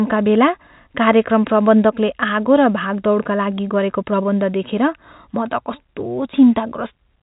बेला कार्यक्रम प्रबन्धकले आगो र भागदौडका लागि गरेको प्रबन्ध देखेर म त कस्तो चिन्ताग्रस्त